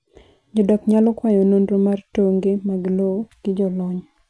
Jodak nyalo kwayo nonro mar tonge mag lowo gi jolony